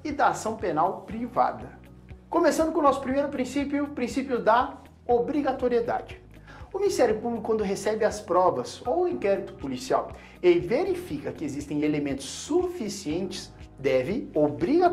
e da ação penal privada. Começando com o nosso primeiro princípio, o princípio da obrigatoriedade. O Ministério Público, quando recebe as provas ou o inquérito policial e verifica que existem elementos suficientes, deve